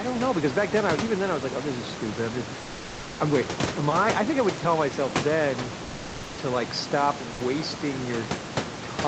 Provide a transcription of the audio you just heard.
don't know because back then, I, even then, I was like, "Oh, this is stupid." I'm, just, I'm wait. Am I? I think I would tell myself then to like stop wasting your time